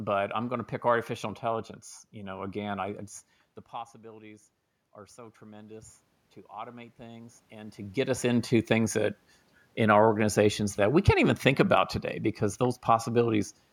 but I'm going to pick artificial intelligence. You know, again, I, the possibilities are so tremendous to automate things and to get us into things that in our organizations that we can't even think about today because those possibilities